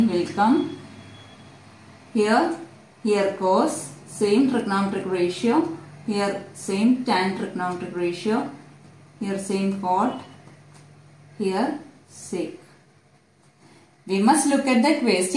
will come here here cos, same trigonometric ratio. Here same tan trigonometric ratio. Here same cot. Here sec. We must look at the question